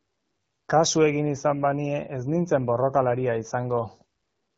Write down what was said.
Kasu egin izan banie ez nintzen borrokalaria izango...